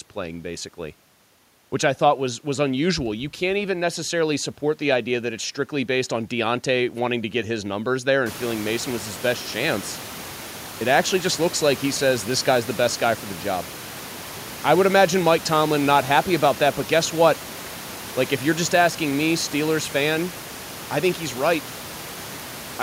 playing, basically, which I thought was was unusual. You can't even necessarily support the idea that it's strictly based on Diontae wanting to get his numbers there and feeling Mason was his best chance. It actually just looks like he says this guy's the best guy for the job. I would imagine Mike Tomlin not happy about that, but guess what? Like if you're just asking me, Steelers fan, I think he's right.